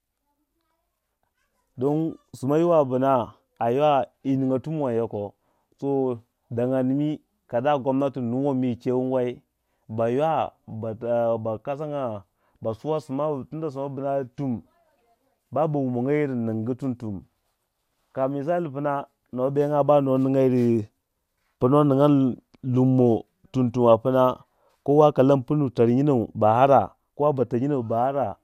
don simo yiwa bina aywa yi ningya tum wang yoko so dangadi mi kana gomnati nuwei mi che mu wai ba ywa ba ninga ba kasangya ba suwa sima tunda sima bina tum ba ba wuma nyoa yiring tum- tum ka misali pna ka no bengyau ba ningya yiri pu no ningyan lummo tum=tum a pna ko lan pinu kowa batanyinou ba ara.